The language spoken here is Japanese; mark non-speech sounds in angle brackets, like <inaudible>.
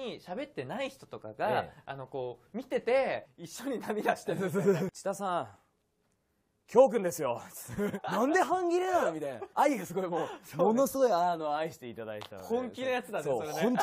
に喋ってない人とかが、ええ、あのこう見てて一緒に涙してる <laughs> 千田さん教訓ですよ <laughs> なんで半切れなのみたいな愛がすごいもう <laughs> ものすごいあの愛していただいた、ね、本気のやつだねそれね本当